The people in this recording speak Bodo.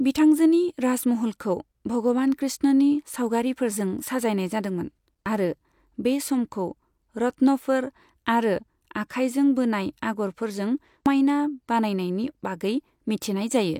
बिथांजोनि राजमहलखौ भगवान कृष्णनि सावगारिफोरजों साजायनाय जादोंमोन आरो बे समखौ रत्नफोर आरो आखाइजों बोनाय आगरफोरजों समायना बानायनायनि बागै मिन्थिनाय जायो।